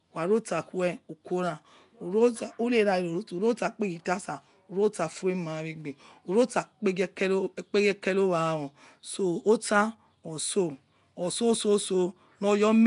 ukharoṯsa que̱eẖ u̱kora urotsa̱ urerarirotsa̱ urotsakpeghe tasa̱ urotsa̱ foi̱ ema̱ yo̱ egbe̱ u̱rotsa̱ peghekerowa̱ ya̱ so̱ otsa̱ otsa̱ otso̱soso̱ oya̱